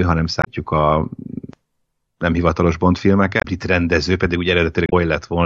hanem számítjuk a nem hivatalos Bond filmeket, brit rendező, pedig ugye eredetileg Boyle lett volna,